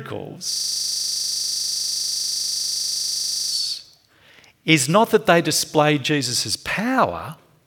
miracles is not that they display Jesus' power